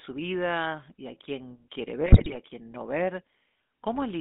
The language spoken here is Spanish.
su vida y a quién quiere ver y a quién no ver? ¿Cómo ha